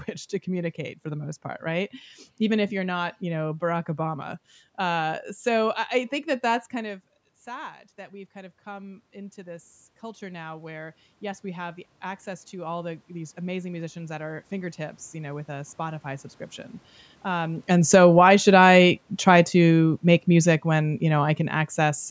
language to communicate for the most part, right? Even if you're not, you know, Barack Obama uh, so I, think that that's kind of sad that we've kind of come into this culture now where yes we have the access to all the these amazing musicians at our fingertips you know with a spotify subscription um, and so why should i try to make music when you know i can access